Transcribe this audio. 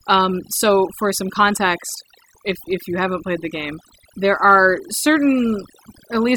Um, so for some context, if if you haven't played the game, there are certain at least